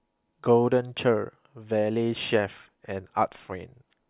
Golden Churn Valley Chef and Art Friend